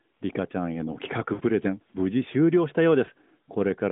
リカちゃんへの企画プレゼン無事終了したようです。これから